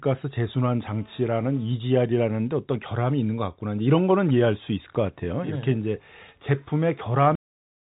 재순환 장치라는 EGR이라는데 어떤 결함이 있는 것 같구나. 이런 거는 이해할 수 있을 것 같아요. 네. 이렇게 네. 이제 제품에 결함이